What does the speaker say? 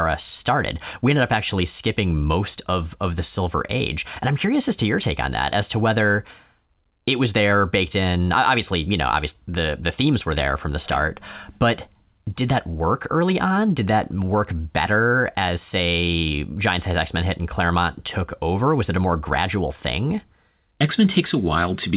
era started. We ended up actually skipping most of, of the Silver Age. And I'm curious as to your take on that, as to whether it was there baked in. Obviously, you know, obviously the, the themes were there from the start, but did that work early on? Did that work better as, say, Giant Size X Men hit and Claremont took over? Was it a more gradual thing? X Men takes a while to